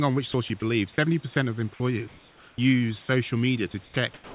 on which source you believe, 70% of employers use social media to check